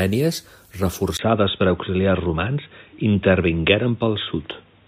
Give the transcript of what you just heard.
armènies, reforçades per auxiliars romans, intervingueren pel sud.